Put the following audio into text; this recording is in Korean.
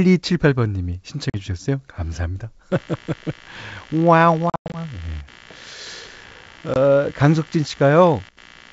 1278번님이 신청해 주셨어요. 감사합니다. 와와와. 예. 어, 강석진 씨가요.